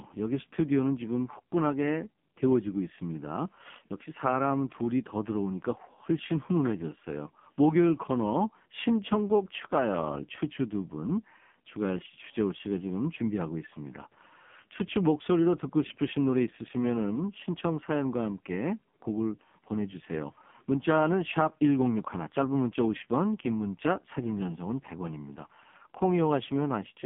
여기 스튜디오는 지금 후끈하게 데워지고 있습니다. 역시 사람 둘이 더 들어오니까 훨씬 훈훈해졌어요. 목요일 코너 신청곡 추가열 추추 두분 추가열 씨 추재호 씨가 지금 준비하고 있습니다. 추추 목소리로 듣고 싶으신 노래 있으시면은 신청 사연과 함께 곡을 보내주세요. 문자는 샵 1061, 짧은 문자 50원, 긴 문자, 사진 전송은 100원입니다. 콩 이용하시면 아시죠?